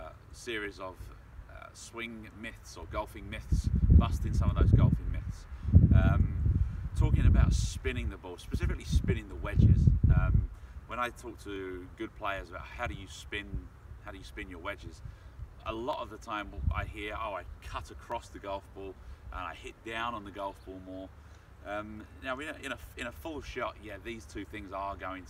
series of uh, swing myths or golfing myths, busting some of those golfing myths. Um, talking about spinning the ball, specifically spinning the wedges. Um, when I talk to good players about how do you spin, how do you spin your wedges, a lot of the time I hear, oh, I cut across the golf ball and I hit down on the golf ball more. Um, now in a, in, a, in a full shot, yeah, these two things are going